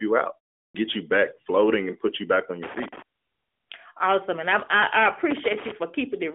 you out get you back floating and put you back on your feet. Awesome. And I, I appreciate you for keeping it